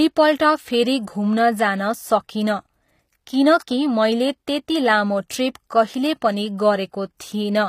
भोलिपल्ट फेरि घुम्न जान सकिनँ, किनकि मैले त्यति लामो ट्रिप कहिले पनि गरेको थिइनँ।